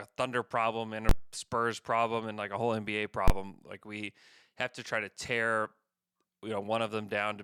Thunder problem and a Spurs problem and like a whole NBA problem. Like we have to try to tear, you know, one of them down to